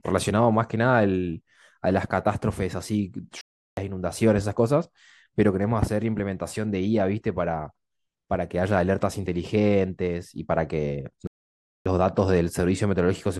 relacionado más que nada al- a las catástrofes así, lluvias, inundaciones, esas cosas, pero queremos hacer implementación de IA, ¿viste? Para, para que haya alertas inteligentes y para que, no los datos del servicio meteorológico se